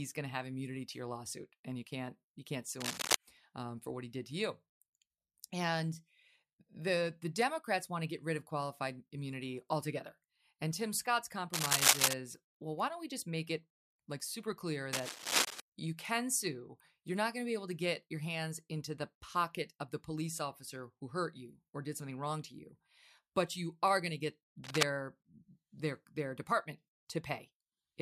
going to have immunity to your lawsuit and you can't you can't sue him um, for what he did to you and the the democrats want to get rid of qualified immunity altogether and tim scott's compromise is well why don't we just make it like super clear that you can sue you're not going to be able to get your hands into the pocket of the police officer who hurt you or did something wrong to you but you are going to get their their their department to pay